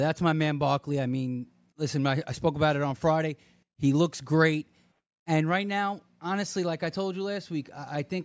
that's my man Barkley. I mean, listen, I, I spoke about it on Friday. He looks great. And right now, honestly, like I told you last week, I, I think